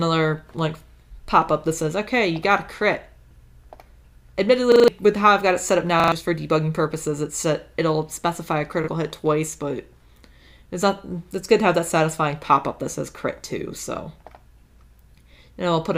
another like pop-up that says, okay, you got a crit. Admittedly, with how I've got it set up now, just for debugging purposes, it's set, it'll specify a critical hit twice, but it's not. It's good to have that satisfying pop-up that says crit too. So and I'll put